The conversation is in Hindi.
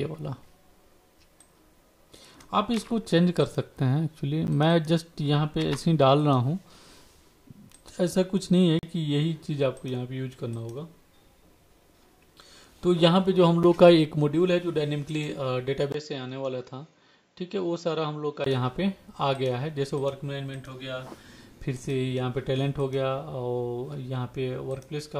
वाला आप इसको चेंज कर सकते हैं एक्चुअली मैं जस्ट यहाँ पे ऐसे ही डाल रहा हूँ ऐसा कुछ नहीं है कि यही चीज़ आपको यहाँ पे यूज करना होगा तो यहाँ पे जो हम लोग का एक मॉड्यूल है जो डायनेमिकली डेटाबेस से आने वाला था ठीक है वो सारा हम लोग का यहाँ पे आ गया है जैसे वर्क मैनेजमेंट हो गया फिर से यहाँ पे टैलेंट हो गया और यहाँ पे वर्क प्लेस का